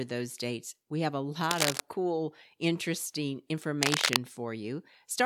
those dates, we have a lot of cool, interesting information for you,